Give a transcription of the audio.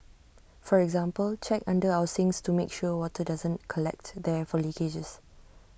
for example check under our sinks to make sure water doesn't collect there from leakages